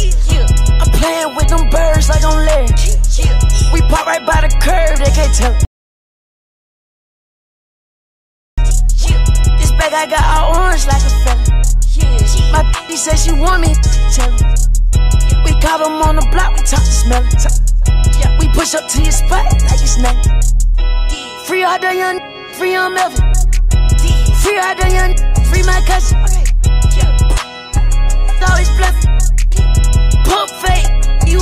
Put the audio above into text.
Yeah. I'm playing with them birds like on Larry. Yeah. We pop right by the curb, they can't tell. I got all orange like a fella. Yeah. My bitch says she want me tell her. We caught him on the block, we talk to smell it. Yeah. We push up to your spot like it's nothing. Free all the young, free on Melvin. Free all the young, free my cousin. Okay. Yeah. Always bluffing. Pump fake, you